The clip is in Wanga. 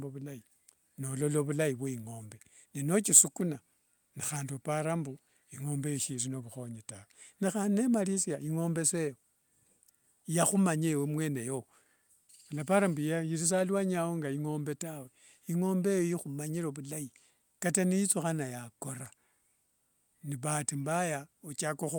vulai nolola vulai vwa ingombe, ne nochisukuna me handi opara mbu shili ne vukhonyi tawe. Me khandi nemalisia ingombe seyo yahumanya ewe mweneyo. Walapara mbu ili sa aluanyi ao nga ingombe tawe. Ingombe eyo ikhumanyire vhulai kata ni ithukhana yakoran bati mbaya ochaka